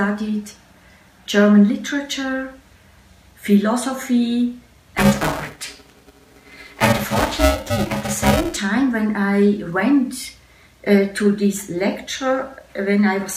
studied German literature, philosophy and art. And fortunately, at the same time, when I went uh, to this lecture when I was